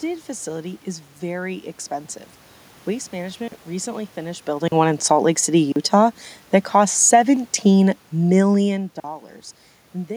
updated facility is very expensive. Waste Management recently finished building one in Salt Lake City, Utah, that cost $17 million. And they